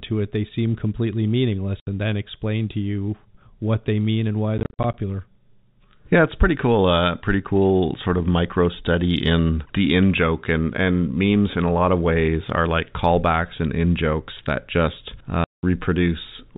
to it they seem completely meaningless and then explain to you what they mean and why they're popular yeah, it's pretty cool. Uh, pretty cool sort of micro study in the in joke and and memes in a lot of ways are like callbacks and in jokes that just uh, reproduce